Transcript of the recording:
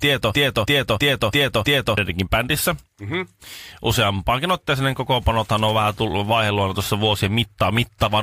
Frederikin bändissä. Mm-hmm. Useampaankin otteeseen kokoonpanothan on vähän tullut vaiheluona tuossa vuosien mittaan mittavan